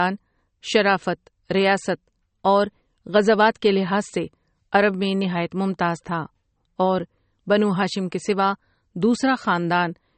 شرافت، ریاست اور غزوات کے لحاظ سے عرب میں نہایت ممتاز تھا اور بنو ہاشم کے سوا دوسرا خاندان